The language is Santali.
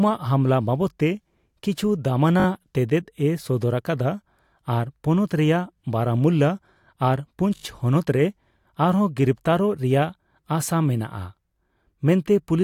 ᱦᱟᱢᱞᱟ ᱵᱟᱵᱚᱫᱼᱛᱮ ᱠᱤᱪᱷᱩ ᱫᱟᱢᱟᱱᱟᱜ ᱛᱮᱛᱮᱫᱼᱮ ᱥᱚᱫᱚᱨ ᱟᱠᱟᱫᱟ ᱟᱨ ᱯᱚᱱᱚᱛ ᱨᱮᱭᱟᱜ ᱵᱟᱨᱟᱢᱩᱞᱞᱟ ᱟᱨ ᱯᱩᱧᱪᱷ ᱦᱚᱱᱚᱛ ᱨᱮ ᱟᱨᱦᱚᱸ ᱜᱤᱨᱤᱯᱛᱟᱨᱚᱜ ᱨᱮᱭᱟᱜ ᱟᱥᱟ ᱢᱮᱱᱟᱜᱼᱟ ᱢᱮᱱᱛᱮ ᱯᱩᱞᱤᱥ